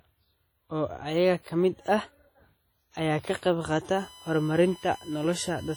oo iyaga ka mid ah ayaa ka qaybqaata horumarinta nolosha